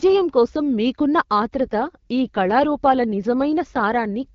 విజయం కోసం మీకున్న ఆత్రుత ఈ కళారూపాల నిజమైన సారాన్ని